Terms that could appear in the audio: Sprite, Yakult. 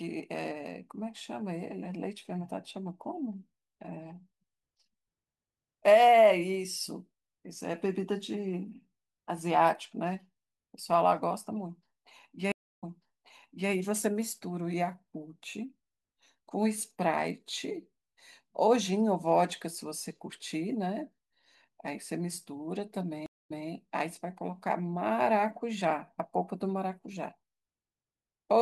Que é, como é que chama ele? É Leite fermentado chama como? É, é isso. Isso é bebida de asiático, né? O pessoal lá gosta muito. E aí você mistura o Yakult com Sprite, ou gin ou vodka, se você curtir, né? Aí você mistura também. Aí você vai colocar maracujá, a polpa do maracujá.